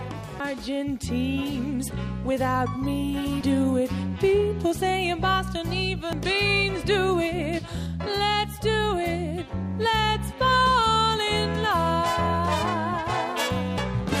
Argentines without means do it. People say in Boston even beans do it.